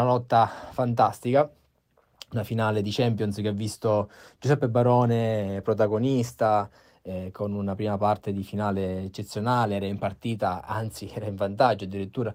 lotta fantastica, una finale di Champions che ha visto Giuseppe Barone protagonista, eh, con una prima parte di finale eccezionale, era in partita, anzi era in vantaggio addirittura